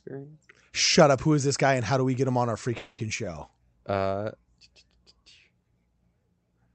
experience? Shut up. Who is this guy and how do we get him on our freaking show? Uh,